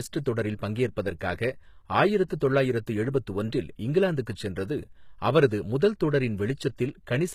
test தொடரில் பங்கேற்பதற்காக ஆயிரத்து தொள்ளாயிரத்து எழுபத்து ஒன்றில் இங்கிலாந்துக்கு சென்றது அவரது முதல் தொடரின் வெளிச்சத்தில் கணிசமான